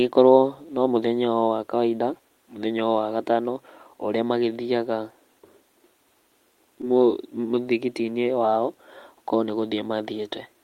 magĩkorwo no mũthenya wa kawaida, mũthenya o wa gatano, ũrĩa magĩthiyaga mũthigiti-inĩ wa o, korwo nĩgũthiĩ mathiĩte.